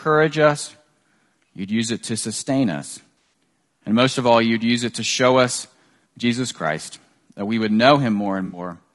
encourage us You'd use it to sustain us. And most of all, you'd use it to show us Jesus Christ, that we would know him more and more,